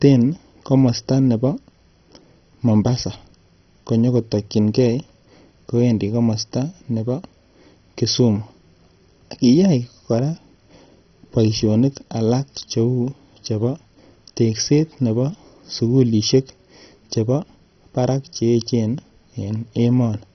komosta nepo Mombasa konyoko tokchinkei kowendi komosta nepo Kisumu kiyai kora boisionik alak cheu chepo tekset nepo sukulishek chepo barak cheechen en emoni